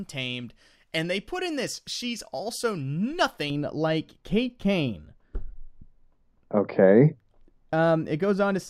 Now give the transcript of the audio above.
untamed. And they put in this. She's also nothing like Kate Kane. Okay. Um, it goes on to